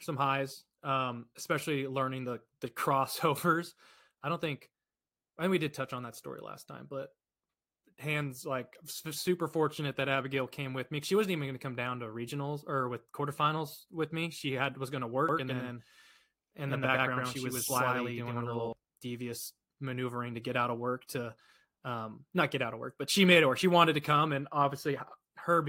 some highs, um, especially learning the the crossovers. I don't think, I we did touch on that story last time, but hands like super fortunate that Abigail came with me. She wasn't even going to come down to regionals or with quarterfinals with me. She had was going to work, and then in the background, she was slyly doing her little devious maneuvering to get out of work to um, not get out of work, but she made it work. She wanted to come, and obviously, her